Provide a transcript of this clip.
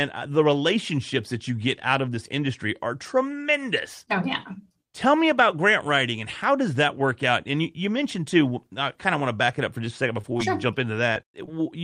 uh, the relationships that you get out of this industry are tremendous. Oh, yeah. Tell me about grant writing and how does that work out? And you, you mentioned too, I kind of want to back it up for just a second before we sure. jump into that. You,